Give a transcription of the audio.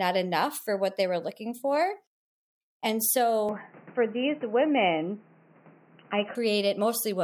not enough for what they were looking for. And so for these women, I created mostly